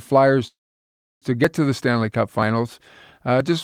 Flyers to get to the Stanley Cup finals. Uh, just